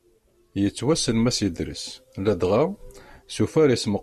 Yettwassen Mass Idres, ladɣa, s ufaris